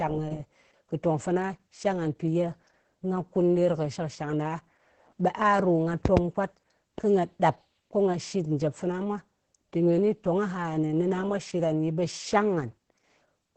kɨ tong fana shang ngan, mpi ye nga kun ner kɨ shɨkshang ɗa, ɓe a ɗa nga tong kwat. Ko nga ɗap, ko nga shɨt njèp fana mwa, te nywe ni tong aha ne nɨna mwa shɨt ngan nyi ɓe shang,